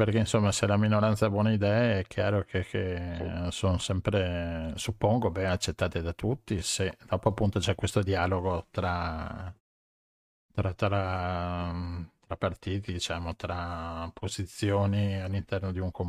perché insomma se la minoranza ha buone idee è chiaro che, che sì. sono sempre, suppongo, ben accettate da tutti, se dopo appunto c'è questo dialogo tra, tra, tra, mm, tra partiti, diciamo, tra posizioni all'interno di un